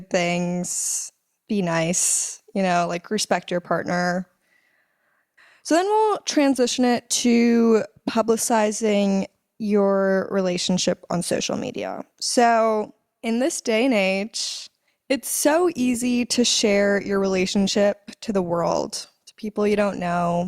things, be nice, you know, like respect your partner, so then we'll transition it to publicizing your relationship on social media. So in this day and age, it's so easy to share your relationship to the world, to people you don't know,